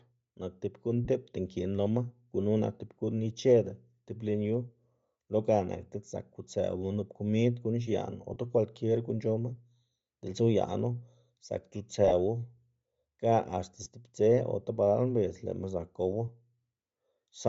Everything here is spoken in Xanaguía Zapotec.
nak tib guꞌn tipta nkiꞌn loma, gunu nak tib guꞌn icheda tib lën yu, lo ga nak diꞌt zak kutsëwma nup komid guꞌn xiaꞌn ota kwalkier guꞌn c̲h̲owma diꞌltsa uyaꞌnu zak tsutsëwu ga axta stib dze ota balal mbidz lëꞌma zakga gowu,